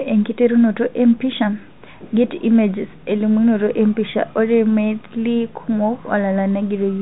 enkiterunoto empisha, Getty images elimunoto empisha ,ore melii kumok ololan neigeroki